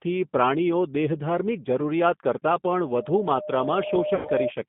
પ્રાણીઓ દેહધાર્મિક જરૂરિયાત કરતા પણ વધુ માત્રામાં શોષણ કરી શકે